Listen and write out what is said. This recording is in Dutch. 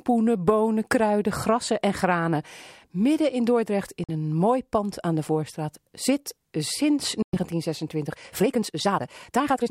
pompoenen, bonen, kruiden, grassen en granen midden in Dordrecht in een mooi pand aan de Voorstraat zit sinds 1926 Vrekens Zaden. Daar gaat Chris